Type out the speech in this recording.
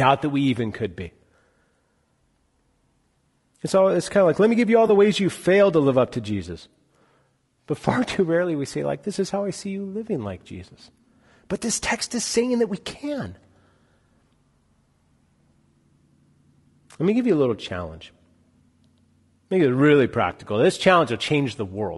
doubt that we even could be. It's it's kind of like, let me give you all the ways you fail to live up to Jesus. But far too rarely we say, like, this is how I see you living like Jesus. But this text is saying that we can. Let me give you a little challenge. Make it really practical. This challenge will change the world.